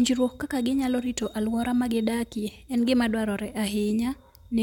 Puonjruok kaka ginyalo rito alwora ma gidakie en gima dwarore ahinya ne